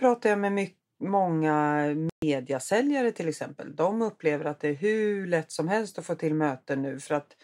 pratar jag med mycket, många mediasäljare till exempel. De upplever att det är hur lätt som helst att få till möten nu för att